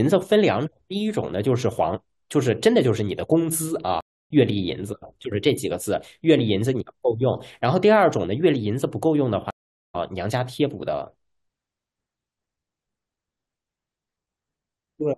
银子分两种，第一种呢就是黄，就是真的就是你的工资啊，月例银子就是这几个字，月例银子你要够用。然后第二种呢，月例银子不够用的话，要娘家贴补的。对，